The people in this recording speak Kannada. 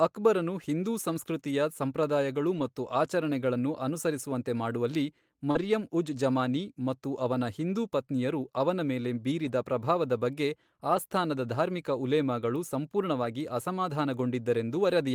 ಅಕ್ಬರನು ಹಿಂದೂ ಸಂಸ್ಕೃತಿಯ ಸಂಪ್ರದಾಯಗಳು ಮತ್ತು ಆಚರಣೆಗಳನ್ನು ಅನುಸರಿಸುವಂತೆ ಮಾಡುವಲ್ಲಿ, ಮರಿಯಂ ಉಜ್ ಜಮಾನಿ ಮತ್ತು ಅವನ ಹಿಂದೂ ಪತ್ನಿಯರು ಅವನ ಮೇಲೆ ಬೀರಿದ ಪ್ರಭಾವದ ಬಗ್ಗೆ ಆಸ್ಥಾನದ ಧಾರ್ಮಿಕ ಉಲೇಮಾಗಳು ಸಂಪೂರ್ಣವಾಗಿ ಅಸಮಾಧಾನಗೊಂಡಿದ್ದರೆಂದು